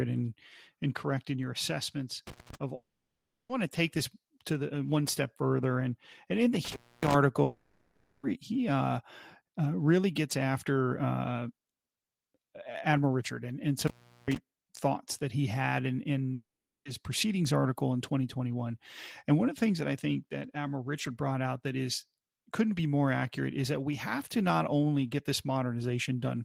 and, and correct in your assessments of want to take this to the uh, one step further. And, and in the article, re, he, uh, uh, really gets after, Admiral Richard and, and thoughts that he had in in his proceedings article in 2021 and one of the things that i think that admiral richard brought out that is couldn't be more accurate is that we have to not only get this modernization done